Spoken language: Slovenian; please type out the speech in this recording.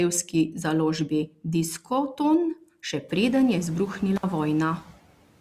sarajevski založbi Diskoton, še preden je izbruhnila vojna.